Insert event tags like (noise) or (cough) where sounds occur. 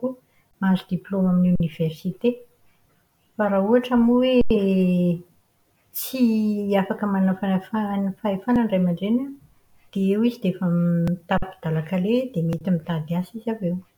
mahazo diplaoma eny amin'ny oniversite. Fa raha ohatra moa hoe (hesitation) tsy afaka manana fahafahana ny ray aman-dreniny an, dia eo izy dia efa (hesitation) tapi-dalan-kaleha dia mety mitady asa izy avy eo.